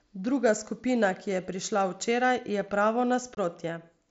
Druga skupina, ki je prišla včeraj, je pravo nasprotje.